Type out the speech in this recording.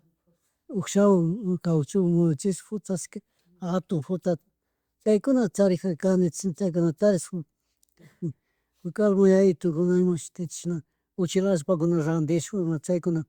Ukshawan kawchuwan muyuchish futa jatun frutata, chaykuna charijarkani chishna chaykunata charish, ñukapak yayituguna imashuti chishna uchila allapakina randishpa ima chaykuna